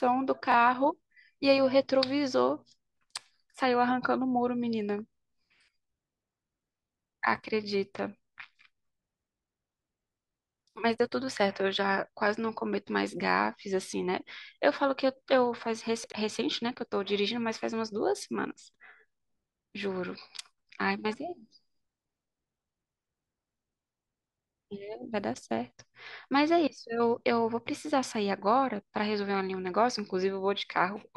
do carro, e aí o retrovisor saiu arrancando o muro, menina. Acredita? Mas deu tudo certo, eu já quase não cometo mais gafes, assim, né? Eu falo que eu, eu faz rec- recente, né, que eu tô dirigindo, mas faz umas duas semanas, juro. Ai, mas é, é, vai dar certo. Mas é isso, eu, eu vou precisar sair agora para resolver ali um negócio, inclusive eu vou de carro,